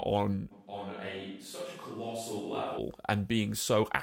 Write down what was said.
on on a such a colossal level and being so